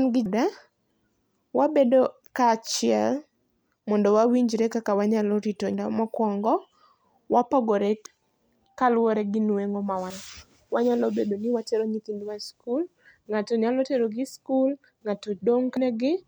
gi jaoda, wabedo kaachiel, mondo wawinjre kaka wanyalo rito Mokwongo, wapogore kaluwore gi nwengó ma wan Wanyalo bedo ni watero nyithindwa e skul, ngáto nyalo terogi skul, ngáto dong' ka negi.